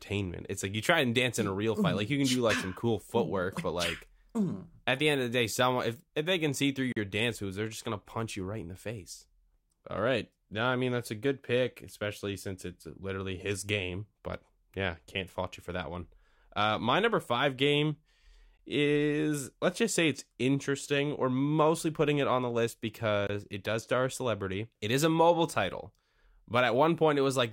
entertainment. It's like you try and dance in a real fight. Like you can do like some cool footwork, but like at the end of the day, someone if, if they can see through your dance moves, they're just gonna punch you right in the face. All right. No, I mean that's a good pick, especially since it's literally his game. But yeah, can't fault you for that one. Uh, my number five game is let's just say it's interesting or mostly putting it on the list because it does star a celebrity. It is a mobile title, but at one point it was like